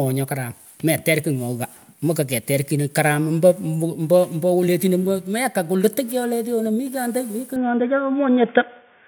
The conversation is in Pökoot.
mwoah nyokaram meter kigh nyoh ghaa mekateter kiina karam omba mba mba wele tinah mwoh mekang klituh kyole tyonah mih kiondah mih nyondah moh ongatah